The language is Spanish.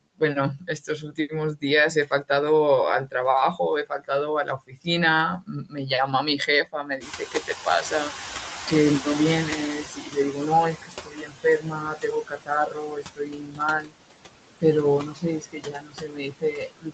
mm, bueno, estos últimos días he faltado al trabajo, he faltado a la oficina, m- me llama mi jefa, me dice, ¿qué te pasa? Que no vienes y le digo, no, es que estoy enferma, tengo catarro, estoy mal, pero no sé, es que ya no sé, me dice, el primer